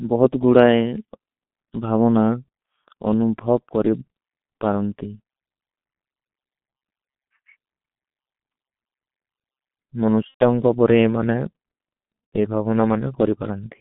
ବହୁତ ଗୁଡାଏ ଭାଵନା ଅନୁଭଵ। କରୀ ପରଂତୀ। ମନୁସ୍ଯାଂ କୋ ବଡେ ମନେ ଏବାଵନା ମନେ କରୀ ପରଂତୀ।